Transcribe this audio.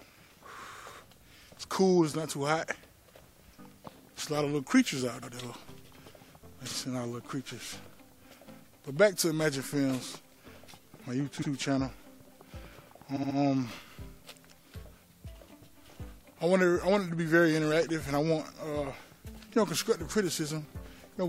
It's cool, it's not too hot a lot of little creatures out there. I seen our little creatures. But back to Imagined Films, my YouTube channel. Um, I wanted I wanted to be very interactive, and I want uh, you know constructive criticism. You know,